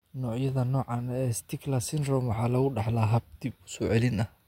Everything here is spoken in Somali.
Noocyada noocaan ah ee Stickler syndrome waxaa lagu dhaxlaa hab dib u soo celin ah.